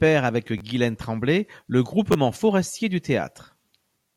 pair avec Guylaine Tremblay le Groupement Forestier du théâtre.